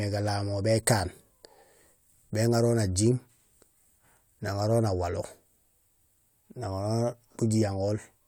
mé galamool békaan béŋarol najing naŋarol nawalo naŋarol bujiyaŋol